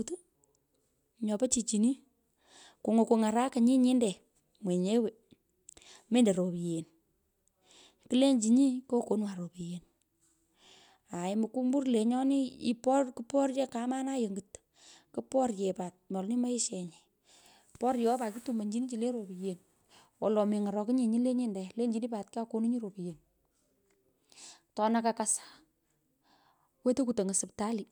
nyo po chichini kungwan kung’urukinyi nyinde mwenyewe mendo ropyen. kulechinyi kyokonwan ropyen. aai kumbur lenyoni. kuporyo kamanai onyot. kuporyeti pat nyo le maishneyi poryo pat kitumonchini chu ropyen wolo meny’orokoi nye nyile nyinde. lechini pat kyakoninyi ropyen. Tona kokasa wetoi kutony’oi siptali.